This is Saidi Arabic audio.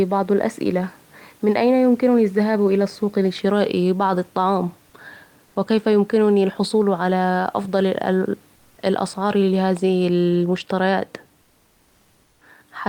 بعض الأسئلة من أين يمكنني شراء بعض الطعام وكيف يمكنني الحصول على أفضل الأسعار لهذه المشتريات